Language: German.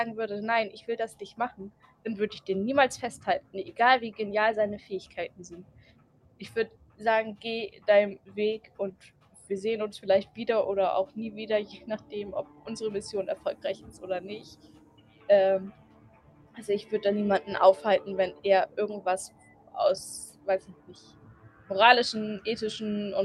sagen würde, nein, ich will das nicht machen, dann würde ich den niemals festhalten, egal wie genial seine Fähigkeiten sind. Ich würde sagen, geh deinem Weg und wir sehen uns vielleicht wieder oder auch nie wieder, je nachdem, ob unsere Mission erfolgreich ist oder nicht. Ähm, also ich würde da niemanden aufhalten, wenn er irgendwas aus, weiß ich nicht, moralischen, ethischen und